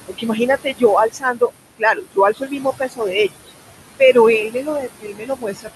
porque imagínate yo alzando, claro, yo alzo el mismo peso de ellos, pero él me lo, de- él me lo muestra para que